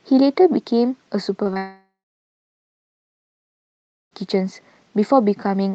he later became a supervisor kitchens before becoming